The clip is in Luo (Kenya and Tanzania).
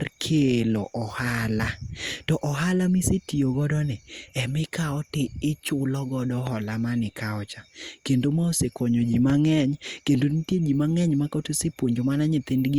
kelo ohala, to ohala ma isetiyo godoni ema ikawo to chulo godo hola manikawo cha. Kendo ma osaekonyo jki mang'eny, kendo nitie ji mang'eny mosepuonjo nyithindgi